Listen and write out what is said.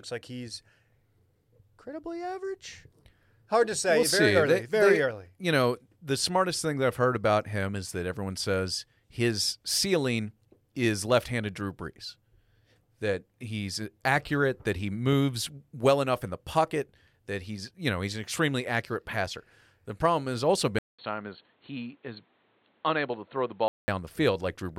looks like he's incredibly average. Hard to say. We'll very see. early. They, very they, early. You know, the smartest thing that I've heard about him is that everyone says his ceiling is left-handed Drew Brees. That he's accurate, that he moves well enough in the pocket, that he's you know he's an extremely accurate passer. The problem has also been this time is he is unable to throw the ball down the field like Drew